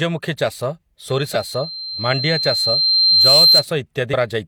ସୂର୍ଯ୍ୟମୁଖୀ ଚାଷ, ସୋରିଷ ଚାଷ, ମାଣ୍ଡିଆ ଚାଷ, ଯଅ ଚାଷ ଇତ୍ୟାଦି କରାଯାଇଥାଏ